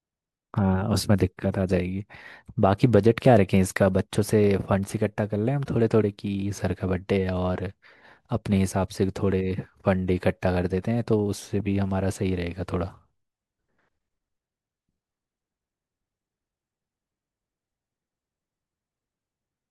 हाँ उसमें दिक्कत आ जाएगी बाकी बजट क्या रखें इसका बच्चों से फंड्स इकट्ठा कर लें हम थोड़े थोड़े कि सर का बर्थडे है और अपने हिसाब से थोड़े फंड इकट्ठा कर देते हैं तो उससे भी हमारा सही रहेगा थोड़ा